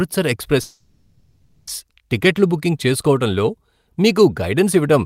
'Amritsar express' టిక్కెట్లు booking చేస్కోవటంలో మీకు గైడెన్స్ ఇవ్వడం